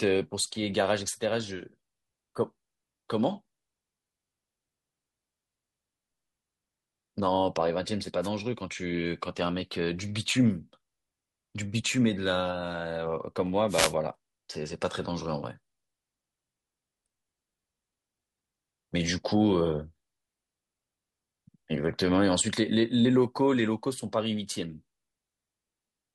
euh, pour ce qui est garage etc. Je com- comment? Non, Paris 20e, c'est pas dangereux quand tu quand t'es un mec euh, du bitume, du bitume et de la euh, comme moi, bah voilà, c'est c'est pas très dangereux en vrai. Mais du coup, euh, exactement. Et ensuite, les, les, les locaux, les locaux sont Paris 8e.